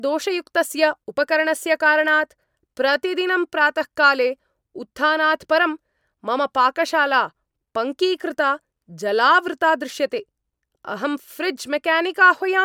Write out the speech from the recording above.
दोषयुक्तस्य उपकरणस्य कारणात् प्रतिदिनं प्रातःकाले उत्थानात् परं मम पाकशाला पङ्कीकृता जलावृता दृश्यते, अहं ऴ्रिज् मेकानिक् आह्वयामि।